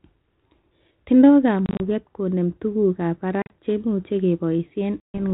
Tindoy kamuget konem tugukab barak chemuch keboishe